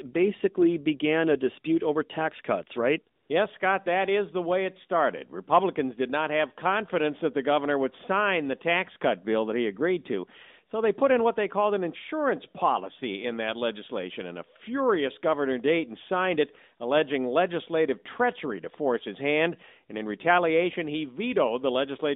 basically began a dispute over tax cuts, right? Yes, Scott, that is the way it started. Republicans did not have confidence that the governor would sign the tax cut bill that he agreed to, so they put in what they called an insurance policy in that legislation, and a furious Governor Dayton signed it, alleging legislative treachery to force his hand, and in retaliation, he vetoed the legislature's